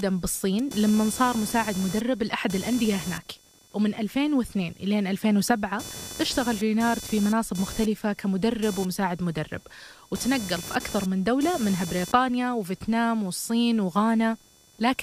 بالصين لما صار مساعد مدرب لأحد الأندية هناك ومن 2002 إلين 2007 اشتغل رينارد في مناصب مختلفة كمدرب ومساعد مدرب وتنقل في أكثر من دولة منها بريطانيا وفيتنام والصين وغانا لكن